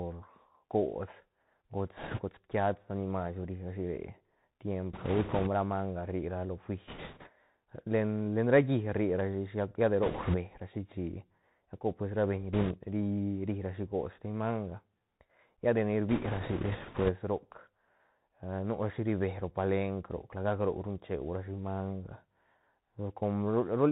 gots- gost- gost ptiats nac ni masru ri rashi re tiempga hui com ra manga rri ra lo fuish len- len ra llí rri rashi ish lla de roc rbe shi shi lla cor pues ra beñ ri- ri- ri rashi gots steñ manga lla de ni rbirashi ish pues roc nurashi ri be ro palenqu roc la gac roc ruñcheurashi manga gol com